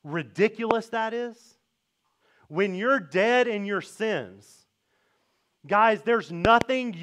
ridiculous that is? When you're dead in your sins, guys, there's nothing